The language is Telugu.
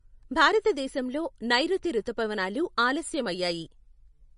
భారతదేశంలో నైరుతి రుతుపవనాలు ఆలస్యమయ్యాయి.